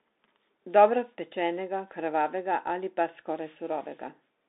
Dobro pečenega, krvavega ali pa skoraj surovega.